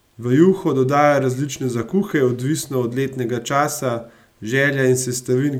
V juho dodajajo različne zakuhe, odvisno od letnega časa, želja in sestavin,